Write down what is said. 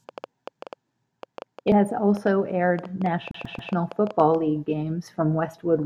It has also aired National Football League games from Westwood